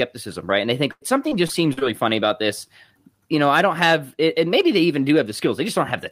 skepticism, right? And they think like something just seems really funny about this. You know, I don't have, it, and maybe they even do have the skills. They just don't have the